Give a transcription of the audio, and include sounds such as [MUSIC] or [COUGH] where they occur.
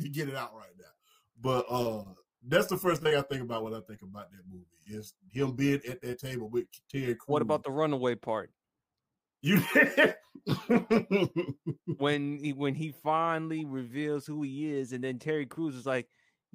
even get it out right now. But uh that's the first thing I think about when I think about that movie is him being at that table with Terry Crews. What about the runaway part? You [LAUGHS] when he, when he finally reveals who he is, and then Terry Crews is like,